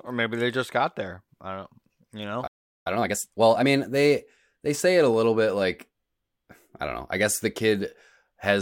or maybe they just got there. I don't. You know? I don't know. I guess. Well, I mean, they they say it a little bit like I don't know. I guess the kid has